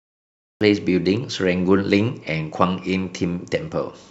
Place Building Serangoon Link and Kwan Im Tng Temple